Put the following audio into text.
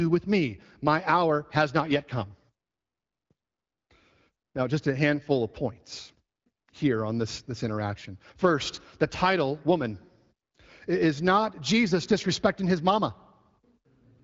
with me? My hour has not yet come. Now, just a handful of points here on this, this interaction. First, the title, woman, is not Jesus disrespecting his mama.